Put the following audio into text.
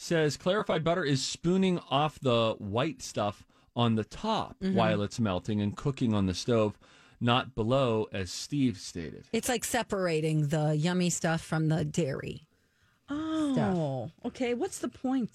says clarified butter is spooning off the white stuff on the top mm-hmm. while it's melting and cooking on the stove, not below, as Steve stated. It's like separating the yummy stuff from the dairy. Oh, stuff. okay. What's the point